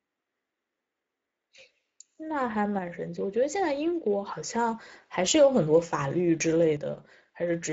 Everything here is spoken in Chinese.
那还蛮神奇。我觉得现在英国好像还是有很多法律之类的，还是执